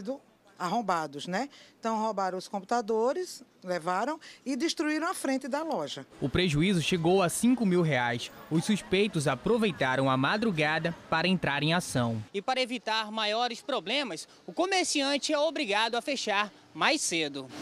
sido arrombados, né? Então roubaram os computadores, levaram e destruíram a frente da loja. O prejuízo chegou a 5 mil reais. Os suspeitos aproveitaram a madrugada para entrar em ação. E para evitar maiores problemas, o comerciante é obrigado a fechar mais cedo